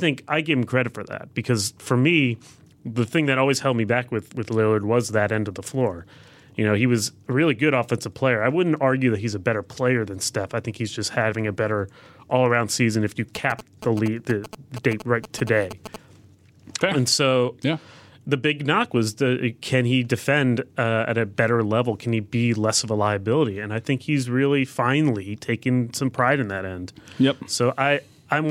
think I give him credit for that because for me, the thing that always held me back with with Lillard was that end of the floor. You know, he was a really good offensive player. I wouldn't argue that he's a better player than Steph. I think he's just having a better all around season if you cap the lead, the, the date right today. And so, yeah. The big knock was the can he defend uh, at a better level? Can he be less of a liability? And I think he's really finally taken some pride in that end. Yep. So I I